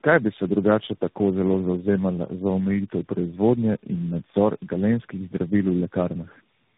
Zakaj bi se drugače tako zelo zavzemala za omejitev proizvodnje in nadzor galenskih zdravil v lekarnah?